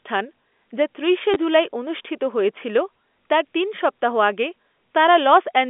যা ত্রিশে জুলাই অনুষ্ঠিত হয়েছিল, তার তিন সপ্তাহ আগে তাঁরা লস